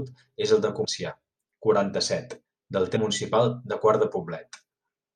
és el de Valencià, quaranta-set, del municipal de Quart de Poblet.